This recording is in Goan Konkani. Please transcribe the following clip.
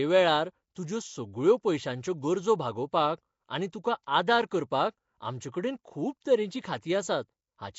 गरजेवेळार तुज्यो सगळ्यो पयश्यांचो गरजो भागोवपाक आनी तुका आदार करपाक आमचेकडेन खूब तरेचीं खातीं आसात, हाची